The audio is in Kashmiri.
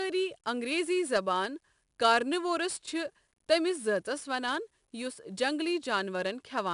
انٛگریٖزی زَبان کارنِوورس چھ تٔمِس زٲژَس ونان یس جنگلی جانورَن کھؠوان